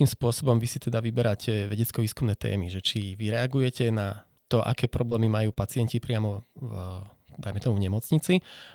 spôsobom vy si teda vyberáte vedecko-výskumné témy, že či vy reagujete na to, aké problémy majú pacienti priamo v dajme tomu v nemocnici,